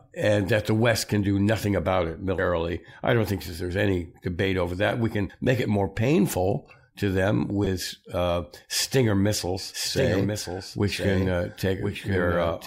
and that the West can do nothing about it militarily. I don't think there's any debate over that. We can make it more painful to them with uh, Stinger missiles, say, which can uh, take their uh,